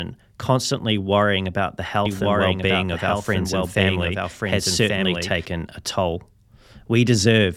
constantly worrying about the health and well being of our friends and family, has certainly taken a toll. We deserve,